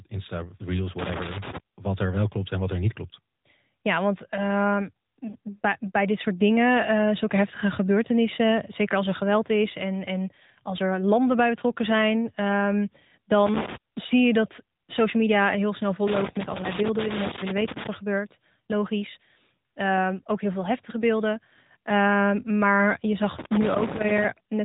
Insta, Reels, whatever. Wat er wel klopt en wat er niet klopt. Ja, want ehm, bij, bij, dit soort dingen, eh, zulke heftige gebeurtenissen, zeker als er geweld is en, en als er landen bij betrokken zijn, ehm, dan zie je dat social media heel snel volloopt met allerlei beelden. Mensen willen weten wat er gebeurt, logisch. Ehm, ook heel veel heftige beelden. maar je zag nu ook weer, net